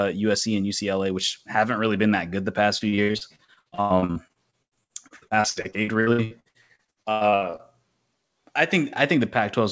USC and UCLA, which haven't really been that good the past few years, um, for the past decade, really. Uh, I think I think the Pac-12 is